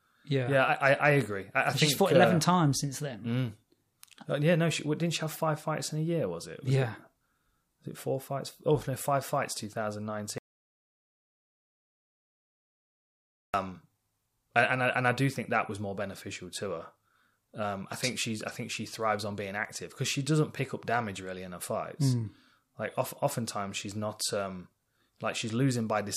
Yeah, yeah, I, I agree. I, I think she's fought uh, eleven times since then. Mm. Uh, yeah, no, she, didn't she have five fights in a year? Was it? Was yeah. It, was it four fights? Oh no, five fights. 2019. Um, and I, and I do think that was more beneficial to her. Um, I think she's I think she thrives on being active because she doesn't pick up damage really in her fights. Mm. Like of, oftentimes she's not um, like she's losing by